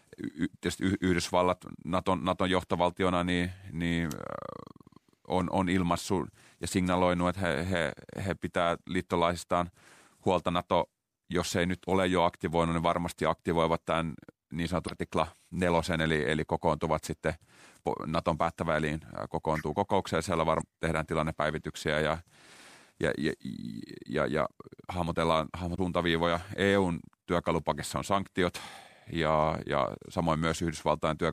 Tietysti Yhdysvallat Naton, Naton johtovaltiona niin, niin äh, on, on ilmassut ja signaloinut, että he, he, he pitää liittolaisistaan huolta NATO, jos ei nyt ole jo aktivoinut, niin varmasti aktivoivat tämän niin sanotun artikla nelosen, eli, eli kokoontuvat sitten Naton päättäväliin kokoontuu kokoukseen. Siellä varmaan tehdään tilannepäivityksiä ja, ja, ja, ja, ja hahmotellaan, hahmotellaan suuntaviivoja. EUn työkalupakissa on sanktiot ja, ja samoin myös Yhdysvaltain